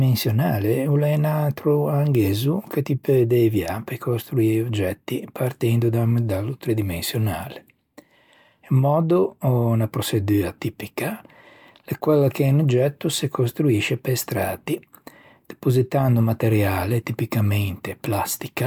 tridimensionale o l'é un atro angæzo che ti peu deuviâ pe costruî oggetti partindo da un modello tridimensionale. Un mòddo o unna proçedua tipica l'é quella che un oggetto se costruisce pe strati, depositando materiale, tipicamente plastica,